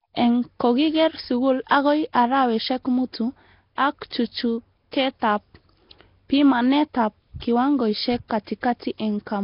Eng-kokiker skul akoi araweshek mutu ak chuchuketab pimanetab kiwangoishek katikati eng